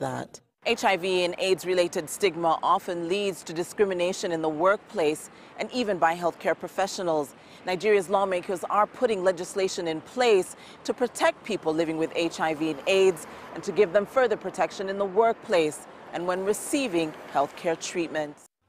that. HIV and AIDS related stigma often leads to discrimination in the workplace and even by healthcare professionals. Nigeria's lawmakers are putting legislation in place to protect people living with HIV and AIDS and to give them further protection in the workplace and when receiving healthcare treatment.